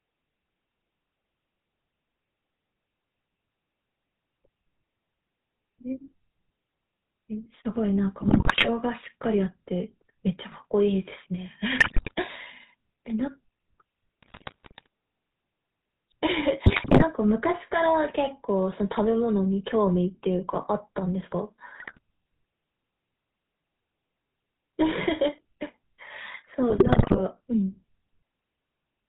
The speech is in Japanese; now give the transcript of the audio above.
ええすごいなんか目標がしっかりあって、めっちゃかっこいいですね。え、な、え、なんか昔から結構その食べ物に興味っていうかあったんですか そう、なんか、うん。